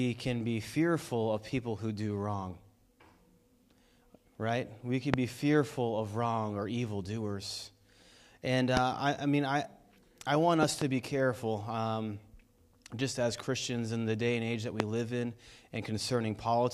can be fearful of people who do wrong right? We could be fearful of wrong or evil doers. And uh, I, I, mean, I, I want us to be careful, um, just as Christians in the day and age that we live in and concerning